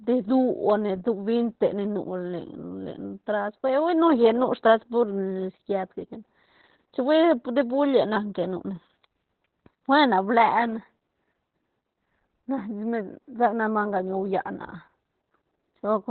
te dune du binte ne nu len- len trast pe hui nulle nu trast pur nes giet que- que chi fuia te bulie nac que nu ne buena bleane na sac na manga ñauya naá gol